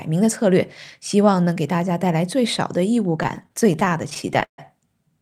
名的策略，希望能给大家带来最少的义务感，最大的期待。